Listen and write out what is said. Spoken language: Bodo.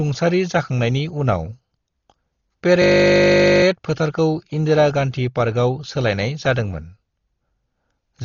रुंसारि जाखांनायनि उनाव, पेरेड फोथारखौ इन्दिरा गान्धी पार्कआव सोलायनाय जादोंमोन,